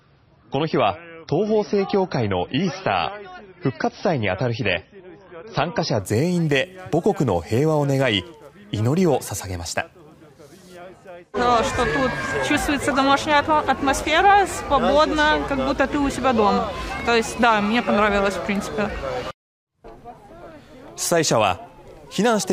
この日は東方正教会のイースター復活祭にあたる日で参加者全員で母国の平和を願い祈りを捧げました主催者は避難して